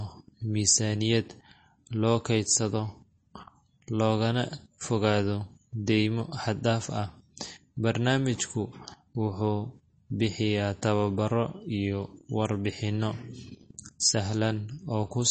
miisaaniyad, loo keydsado, loogana fogaado deymo xad-dhaaf ah. Barnaamijku wuxuu bixiyaa tababaro iyo warbixino sahlan oo ku